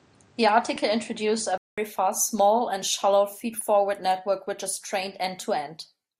The article introduces a very fast, small, and shallow feed-forward network which is trained end-to-end.